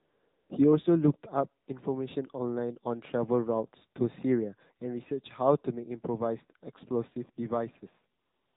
he also looked up information online on travel routes to Syria and researched how to make improvised explosive devices